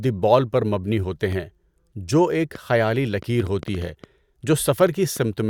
دی ball' پر مبنی ہوتے ہیں، جو ایک خیالی لکیر ہوتی ہے جو سفر کی سمت